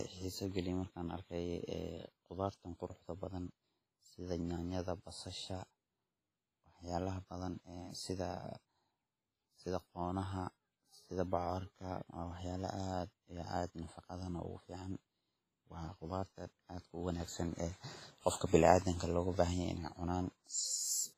i xiisa geliye markan arkay qudartan quruxda badan sida nyaanyada, basasha wax yalaha badan sida qonaha sida bocorka waa wax yalaha aad iyo aad na nafaqada ogu fican, waa qudarta aadka u wanaagsan ee qofka bini adamka loga bahan yahay inay cunan,